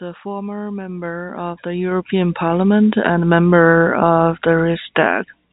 a former Member of the European Parliament and Member of the Riksdag.